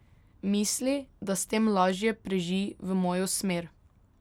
Misli, da s tem lažje preži v mojo smer.